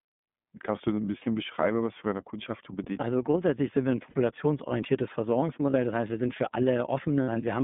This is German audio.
Kannst du ein bisschen beschreiben, was für eine Kundschaft du bedienst? Also grundsätzlich sind wir ein populationsorientiertes Versorgungsmodell. Das heißt, wir sind für alle offen. Das heißt, wir haben